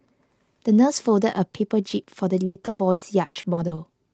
the nurse folded a paper jib for the little boy's yacht model